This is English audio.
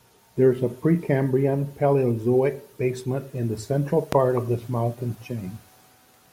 There is a Precambrian-Paleozoic basement in the central part of this mountain chain.